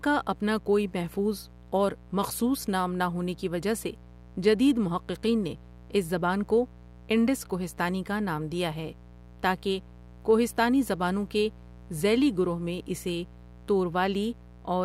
کا اپنا کوئی محفوظ اور مخصوص نام نہ ہونے کی وجہ سے جدید محققین نے اس زُبان کو انڈس کوہستانی کا نام دیا ہے تا کہ کوہستانی زبانوں کے ذیلی گروہ میں اسے توروالی اور